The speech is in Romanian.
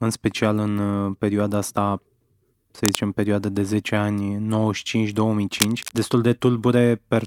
în special în uh, perioada asta să zicem, perioada de 10 ani, 95-2005, destul de tulbure per